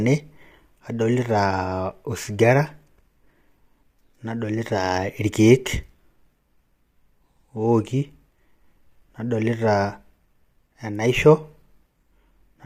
tene, adolita osigara, nadolita irkeek ooki nadolita enaisho